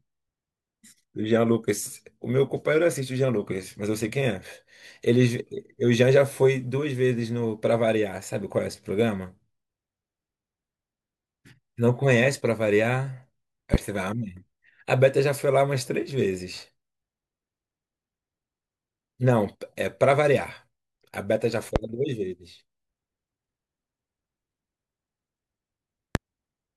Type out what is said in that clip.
O Jean Lucas. O meu companheiro assiste o Jean Lucas, mas eu sei quem é. Ele, eu já já foi duas vezes no Pra Variar, sabe qual é esse programa? Não conhece para variar? Acho que você vai amar. A Beta já foi lá umas três vezes. Não, é para variar. A Beta já foi lá duas vezes.